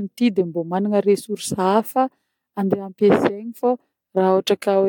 ty de mbô managna ressources hafa andeha ampeseny fô raha ohatra ka